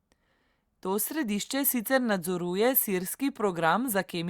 To središče sicer nadzoruje sirski program za